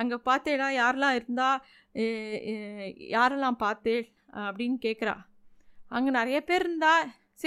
அங்கே பார்த்தேடா யாரெல்லாம் இருந்தா யாரெல்லாம் பார்த்தே அப்படின்னு கேட்குறா அங்கே நிறைய பேர் இருந்தா